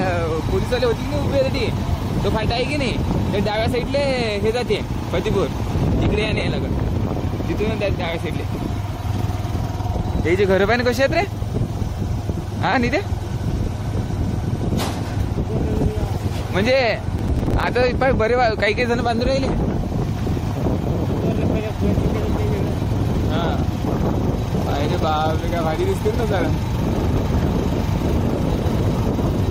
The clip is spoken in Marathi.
वाले होती की उभे उभी तो फाटा आहे की नाही ते डाव्या साईडले हे जाते फतेपूर तिकडे या नाही लागत तिथून डाव्या साईडले ते जे घर पाहिजे कसे आहेत रे हा नि म्हणजे आता पाय बरे काही काही जण बांधून राहिले हा पाहिजे बाप काय भारी दिसते ना कारण